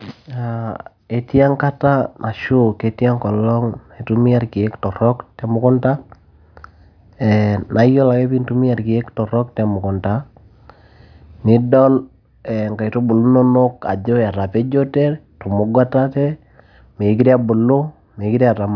Etii enkata ashu, ketii enkolong naitumia ilkeek torok temukunta. Naa ore ake pee intumia ilkeek torok temukunta, nidol inkaitubulu inonok ajo etapejote, etumugutate meekure ebulu meekure eeta